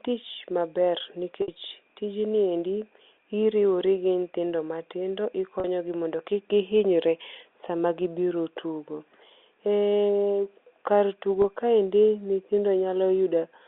tich maber nikech tijni endi iriwori gi nyithindo mitindo ikonyogi mondo kik gihinyre sama gibiro tugo. Kar tugo kaendi nyithindo nyalo yudo